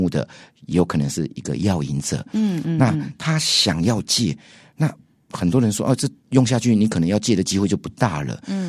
的，有可能是一个药瘾者，嗯嗯，那他想要戒，那。很多人说，哦，这用下去，你可能要戒的机会就不大了。嗯，